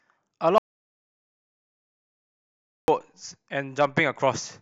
a lot boats and jumping across